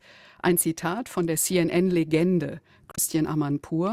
ein Zitat von der CNN-Legende Christian Amanpour.